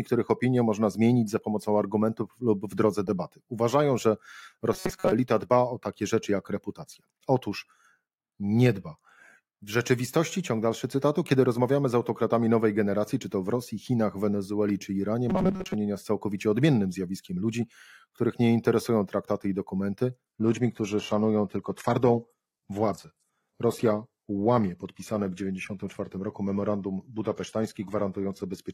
których opinię można zmienić za pomocą argumentów lub w drodze debaty. Uważają, że rosyjska elita dba o takie takie rzeczy jak reputacja. Otóż nie dba. W rzeczywistości, ciąg dalszy cytatu, kiedy rozmawiamy z autokratami nowej generacji, czy to w Rosji, Chinach, Wenezueli czy Iranie, mamy do czynienia z całkowicie odmiennym zjawiskiem ludzi, których nie interesują traktaty i dokumenty, ludźmi, którzy szanują tylko twardą władzę. Rosja łamie podpisane w 1994 roku memorandum budapesztańskie gwarantujące